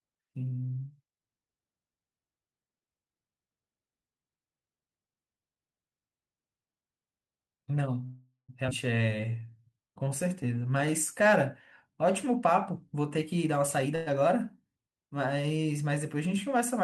Hum, Não, realmente é, com certeza. Mas, cara, ótimo papo. Vou ter que dar uma saída agora, mas, mas depois a gente conversa